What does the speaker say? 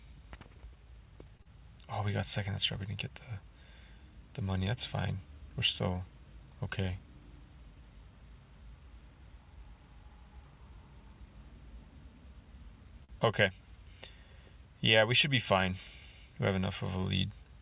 Oh, we got second. That's right. We didn't get the the money. That's fine. We're still okay. Okay. Yeah, we should be fine. You have enough of a lead